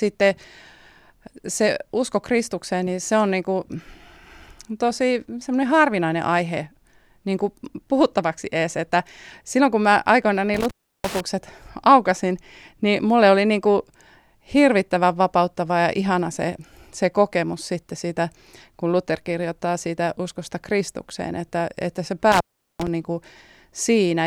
sitten se usko Kristukseen, niin se on niin kuin tosi semmoinen harvinainen aihe niin kuin puhuttavaksi edes, että silloin kun mä aikoinaan niin opukset aukasin, niin mulle oli niin kuin hirvittävän vapauttava ja ihana se, se kokemus sitten siitä, kun Luther kirjoittaa siitä uskosta Kristukseen, että, että se pääpaino on niin kuin siinä